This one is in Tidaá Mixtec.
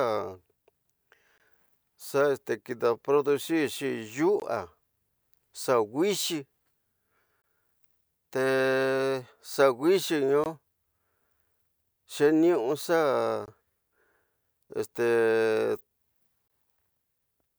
xa kida produc siri ñya, xa wixí, te xa wixínu xeniu xa